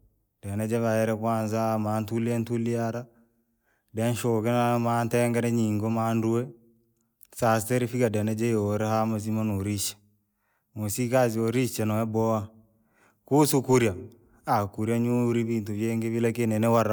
dinavajinaa kwanza maantulia tuliara, dinishuke meansingiraa nyingo maandui, saa sita ifirire dinjowera haa mazima nolisha. Musikazi yorisha nayobaha, kuhusu kuriya kuriya nyuuri vintu vingi vira lakin newaria